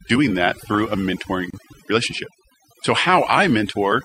doing that through a mentoring relationship. So how I mentor